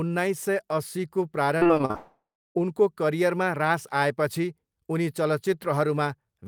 उन्नाइस सय अस्सीको प्रारम्भमा उनको करियरमा ह्रास आएपछि उनी चलचित्रहरूमा